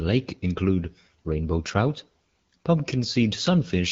lake include rainbow trout, pumpkinseed sunfish,